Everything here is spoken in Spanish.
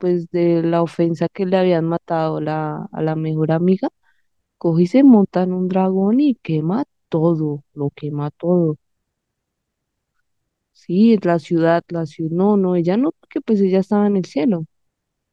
pues de la ofensa que le habían matado la, a la mejor amiga, coge y se monta en un dragón y quema todo, lo quema todo. Sí, la ciudad, la ciudad, no, no, ella no, porque pues ella estaba en el cielo.